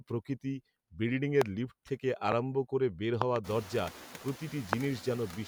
প্রকৃতি, বিল্ডিঙয়ের লিফট থেকে আরম্ভ করে বের হওয়ার দরজা, প্রতিটি জিনিস যেন